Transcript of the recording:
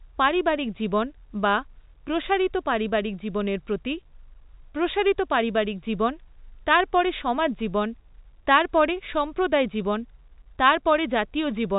পারিবারিক জীবন বা প্রসারিত পারিবারিক জীবনের প্ৰতি, প্রসারিত পারিবারিক জীব্‌ তারপরে সমাজ জীবন, তারপরে সম্প্রদায় জীবন, তারপরে জাতীয় জীবন,